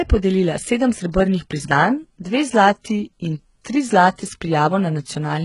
je podelila sedem srebrnih priznanj, dve zlati in tri zlate s prijavo na nacionalni